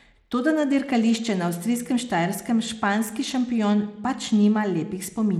Toda na dirkališče na avstrijskem Štajerskem španski šampion pač nima lepih spominov.